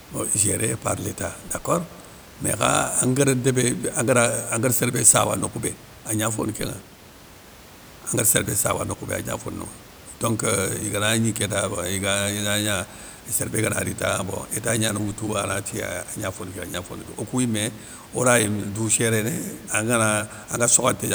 géré par l'état, daccord mé kha, angar débé, angar sér bé sawa nokhoubé agna fonikéŋa angar sér bé sawa nokhoubé agna foni nonŋa, donkeu igana gni kéta, iga ina gna sér bé gana ri ta bon éta gnane woutou, ana ti agna foniké agna foniké, okou yimé oray, dou géréné angana, anga sokhan nté